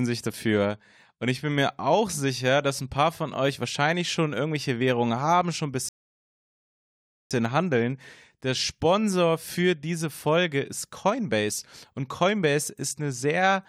sich dafür, und ich bin mir auch sicher, dass ein paar von euch wahrscheinlich schon irgendwelche Währungen haben, schon ein bisschen handeln. Der Sponsor für diese Folge ist Coinbase. Und Coinbase ist eine sehr